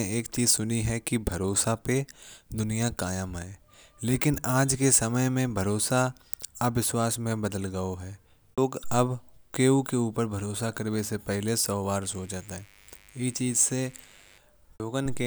सुना है कि भरोसा पे दुनिया कायम है। लेकिन आज के समय में भरोसा अविश्वास में बदल गया है। लोग अब किसी पर भरोसा करने से पहले सोचने लगते हैं। इस चीज से लोगों